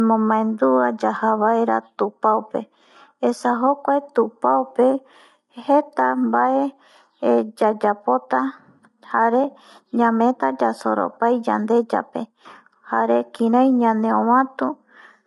mandua yaja vaera tupau esa jokua tupau pe jeta vae yayapota jare yameta yasoropai yandeyape jare kirei ñaneovati